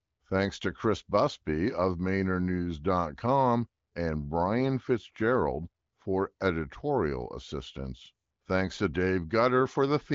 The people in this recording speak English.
Thanks to Chris Busby of MainerNews.com and Brian Fitzgerald for editorial assistance. Thanks to Dave Gutter for the